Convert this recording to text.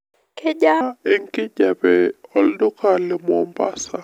kejaa enkijape olduka le mombasa